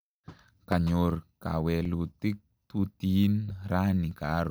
kanyoor kewelutuk tutihin rani karoon